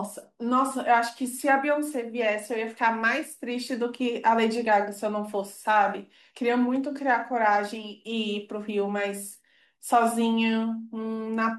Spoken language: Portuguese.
nossa, eu acho que se a Beyoncé viesse, eu ia ficar mais triste do que a Lady Gaga se eu não fosse, sabe? Queria muito criar coragem e ir pro Rio, mas sozinha, hum, na